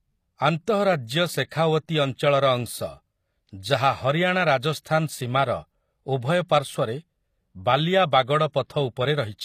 ଆନ୍ତଃରାଜ୍ୟ ଶେଖାୱତୀ ଅଞ୍ଚଳର ଅଂଶ, ଯାହା ହରିୟାଣା ରାଜସ୍ଥାନ ସୀମାର ଉଭୟ ପାର୍ଶ୍ୱରେ ବାଲିଆ ବାଗଡ଼ ପଥ ଉପରେ ରହିଛି